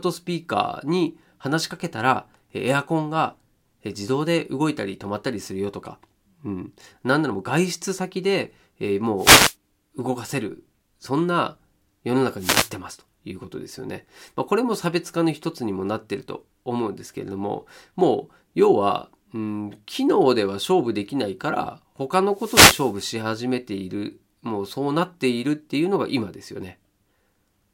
トスピーカーに話しかけたら、えー、エアコンがえ自動で動いたり止まったりするよとか、うん、なならもう外出先で、えー、もう動かせるそんな世の中になってますということですよね。まあ、これも差別化の一つにもなってると思うんですけれどももう要は、うん、機能では勝負できないから他のことで勝負し始めているもうそうなっているっていうのが今ですよね。